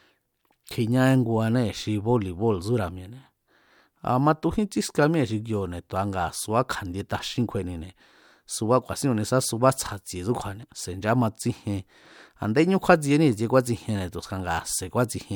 kjiñá ínguanee̱ xi bóli̱bóo̱l tsúra̱ mi̱e̱ne̱, a̱ matujín tsíska míée̱ xi kioo̱ne̱ tu̱a ngaa̱ suba kja̱ndie taxín kjuenine̱ subá ku̱a̱sín ku̱nisá tsja̱tsi̱e̱ tsú kju̱a̱ne̱ subá sé kámatsíjien a̱ndé ñú kjúátsiení i̱tsie kúátsijiene̱ tu̱skan ngaa̱ se̱ kúátsijienne̱